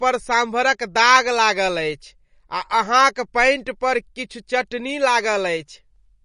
पर सांभरक दाग लागल अछि आ अहाँक पैंट पर किछु चटनी लागल अछि।